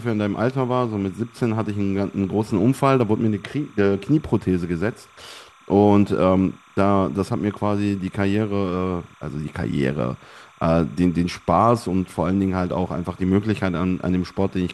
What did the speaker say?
in deinem Alter war, so mit 17 hatte ich einen, gan- einen großen Unfall, da wurde mir eine Krie äh, Knieprothese gesetzt und ähm, da, das hat mir quasi die Karriere, äh, also die Karriere, äh, den, den Spaß und vor allen Dingen halt auch einfach die Möglichkeit an, an dem Sport, den ich